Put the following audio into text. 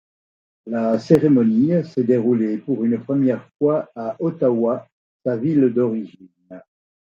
La cérémonie s'est déroulée pour une première fois à Ottawa, sa ville d'origine.